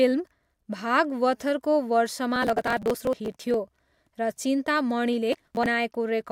film भागवथरको वर्षमा लगातार दोस्रो हिट थियो र चिन्तामणिले बनाएको